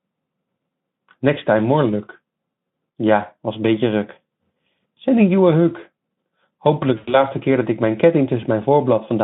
Next time more luck. Ja, was een beetje ruk. Sending you a hug. Hopelijk laatste keer dat ik mijn ketting tussen mijn voorblad vandaan